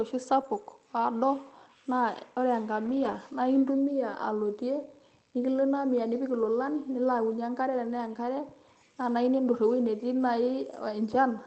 oloshi sapuk oodo, na ore enkamia, na intumia aloitie, nikilo inaamia nipik ilolan, nilo aunyie enkare tenaa enkare. Na enaiyieu niidur ewuei netii nai enchan,